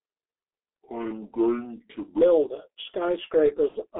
I'm going to build skyscrapers a